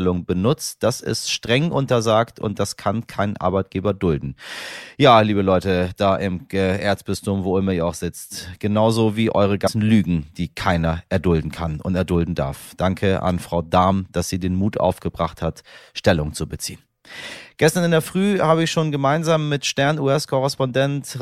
benutzt. Das ist streng untersagt und das kann kein Arbeitgeber dulden. Ja, liebe Leute, da im Erzbistum Universum, wo immer ihr auch sitzt. Genauso wie eure ganzen Lügen, die keiner erdulden kann und erdulden darf. Danke an Frau Dahm, dass sie den Mut aufgebracht hat, Stellung zu beziehen. Gestern in der Früh habe ich schon gemeinsam mit Stern-US-Korrespondent